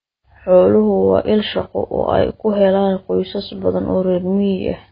Xooluhu waa il shaqo oo ay ka helaan qoysas badan oo reer miyi ah.